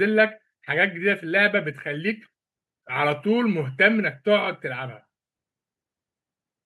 لك حاجات جديدة في اللعبة بتخليك على طول مهتم إنك تقعد تلعبها